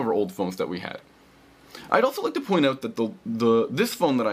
of our old phones that we had. I'd also like to point out that the, the this phone that I